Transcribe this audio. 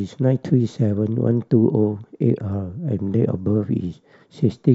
is nine two seven one two O eight R and date of birth is sixteen